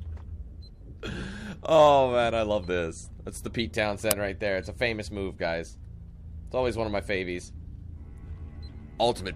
oh, man, I love this. That's the Pete Townsend right there. It's a famous move, guys. It's always one of my favies. Ultimate